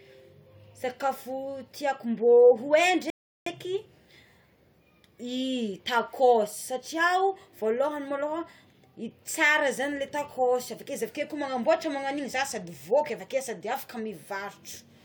Sakafo tiako mbo ho hay ndreky i takôsy satriao voalohany malôha tsara zany le takôsy avekeo izy avakeo a ko manamboatra sasany voky avekeo ny de afaka mivarotro